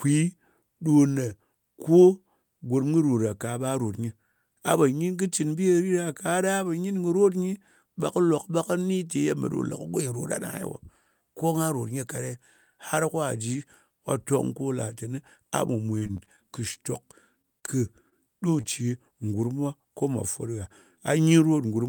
kwi ɗo me ko gurum kɨ rot gha ka ɓa rot nyɨ. A po nyin kɨ cin bi rit gha ka ɓa a pɨ nyin kɨ rot nyi ɓa kɨ lok kɨni te me goyin rot gha newo? Ko gha rot ni ka ghewo har ko ajɨ on ton ko la tɨni a ɓa mwen kɨi shitok khɨ ce gurumwa ko me fot gha. A nyin rot ngurumwa